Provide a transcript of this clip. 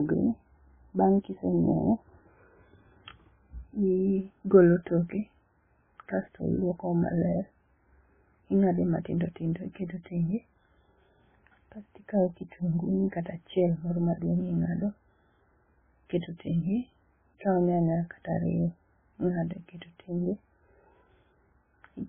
opogore, bang' ka isenyiewe, igolo toke, ing'ade matindo tindo, iketo tenge kasto ikawo kitunguni kata achiel moro maduong' ing'ado iketo tenge, ikawo nyanya kata ariyo ing'ado iketo tenge,